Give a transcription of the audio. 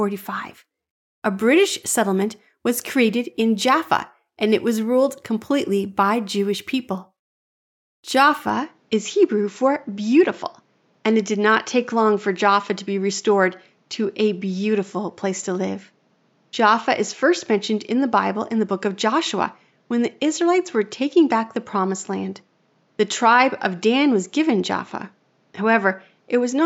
A British settlement was created in Jaffa and it was ruled completely by Jewish people. Jaffa is Hebrew for beautiful, and it did not take long for Jaffa to be restored to a beautiful place to live. Jaffa is first mentioned in the Bible in the book of Joshua, when the Israelites were taking back the Promised Land. The tribe of Dan was given Jaffa. However, it was not